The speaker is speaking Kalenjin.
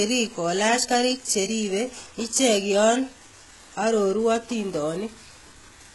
sirik kolaach kariik cheribe ichek yaaan aroru atintooniik